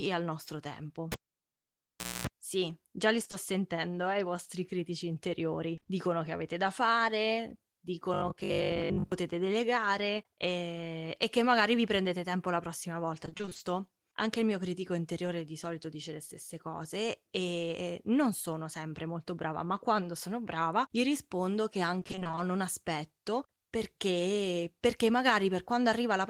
e al nostro tempo. sì, già li sto sentendo, eh, i vostri critici interiori. Dicono che avete da fare, dicono che non potete delegare e, eh, e che magari vi prendete tempo la prossima volta, giusto? Anche il mio critico interiore di solito dice le stesse cose e non sono sempre molto brava, ma quando sono brava gli rispondo che anche no, non aspetto perché, perché magari per quando arriva la